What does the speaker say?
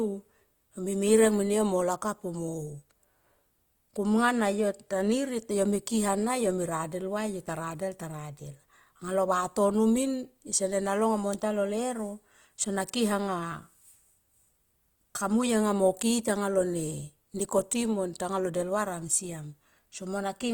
ho me menang mene yo mo lakap oh mo ho. Kom nga yo ta ni yo me ki ana yo me radel vai yo ta radel to radel anga lo vatono min sene na long monta lo leuro sona ki anga kamui anga yo mo ki i tanga lo nekoti monta lo del varam siam somona ki